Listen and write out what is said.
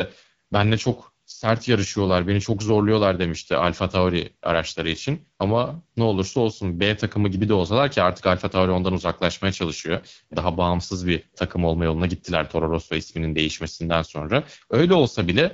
de benle çok sert yarışıyorlar, beni çok zorluyorlar demişti Alfa Tauri araçları için. Ama ne olursa olsun B takımı gibi de olsalar ki artık Alfa Tauri ondan uzaklaşmaya çalışıyor. Daha bağımsız bir takım olma yoluna gittiler Toro Rosso isminin değişmesinden sonra. Öyle olsa bile